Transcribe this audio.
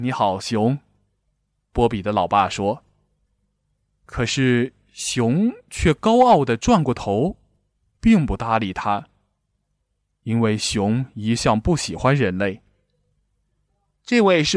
你好，熊！”波比的老爸说。可是熊却高傲的转过头，并不搭理他，因为熊一向不喜欢人类。这位是